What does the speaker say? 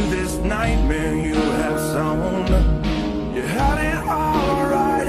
this nightmare you